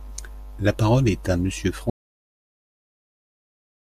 La parole est à Monsieur Francis